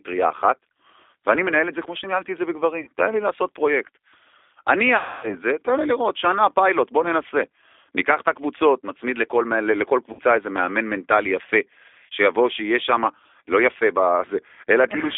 מטריה אחת, ואני מנהל את זה כמו שניהלתי את זה בגברים. תן לי לעשות פרויקט. אני את זה, תן לי לראות, שנה פיילוט, בוא ננסה. ניקח את הקבוצות, נצמיד לכל, לכל קבוצה איזה מאמן מנטלי יפה, שיבוא, שיהיה שם, לא יפה בזה, אלא כאילו